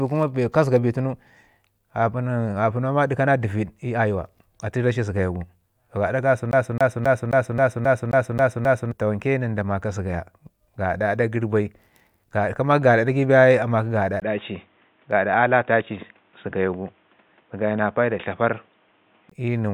Bee ka zəga bi nin apəno- apəno ma ɗika na dəvid ii ɗa ayuwa rashi zəgaya gu. Gaɗa ka sunu fatawanke nən da maka zəgaya gaɗa aɗa gəri bai kəma ku gaɗa ɗagai bi ye amaki gaɗa aɗa ci a lata ci zəgaya gu. zəgaya na paida tlaparr i